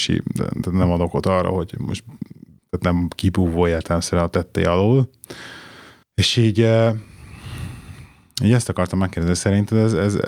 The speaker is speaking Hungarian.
nem ad okot arra, hogy most tehát nem kibúvó értelmszerűen a tetté alól. És így, eh, így ezt akartam megkérdezni, szerinted ez, ez,